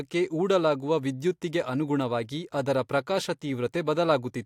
ಊಡಲಾಗುವ ವಿದ್ಯುತ್ತಿಗೆ ಅನುಗುಣವಾಗಿ ಅದರ ಪ್ರಕಾಶ ತೀವ್ರತೆ ಬದಲಾಗುತ್ತಿತ್ತು.